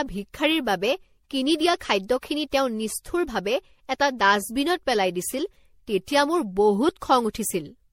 ভিক্ষাৰীৰ বাবে কিনি দিয়া খাদ্যখিনি তেওঁ নিষ্ঠুৰভাৱে এটা ডাষ্টবিনত পেলাই দিছিল তেতিয়া মোৰ বহুত খং উঠিছিল।